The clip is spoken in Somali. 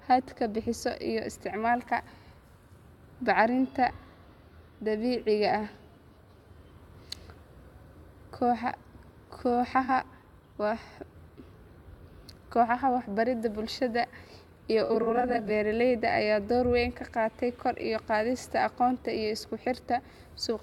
hadhka bixisa iyo isticmaalka bacrinta dabiiciga ah. Kooxaha waxbaridda bulshada iyo ururada beeraleyda ayaa door weyn ka qaatay kor u qaadista aqoonta iyo isku xirka